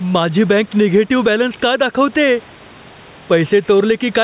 माझी bank negative balance का दाखवतेय? पैसे चोरले की काय